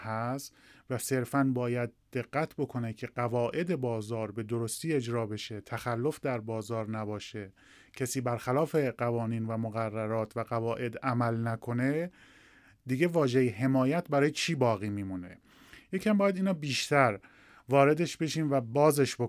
هست و صرفا باید دقت بکنه که قواعد بازار به درستی اجرا بشه تخلف در بازار نباشه کسی برخلاف قوانین و مقررات و قواعد عمل نکنه دیگه واژه حمایت برای چی باقی میمونه یکم باید اینا بیشتر واردش بشیم و بازش